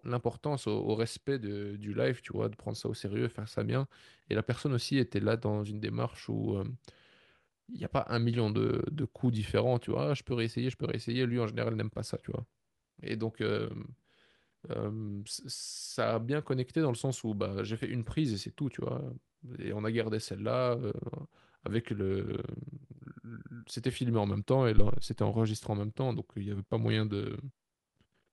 l'importance au, au respect de- du live, tu vois, de prendre ça au sérieux, faire ça bien. Et la personne aussi était là dans une démarche où... euh, il n'y a pas un million de, de coups différents, tu vois. Ah, Je peux réessayer, je peux réessayer. Lui, en général, n'aime pas ça, tu vois. Et donc, euh, euh, c- ça a bien connecté dans le sens où bah, j'ai fait une prise et c'est tout, tu vois. Et on a gardé celle-là euh, avec le... le- C'était filmé en même temps et l'en- c'était enregistré en même temps, donc il n'y avait pas moyen de